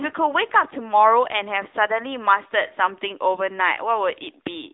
you could wake up tomorrow and have suddenly master something overnight what would it be